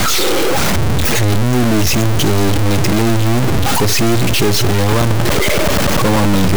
Kaigai missing keik netile kit, kosiir kechelewan komomi